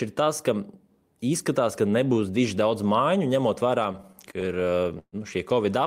ir tas, ka izskatās, ka nebūs diži daudz mājiņu, ņemot vērā, ka ir uh, nu, šie covid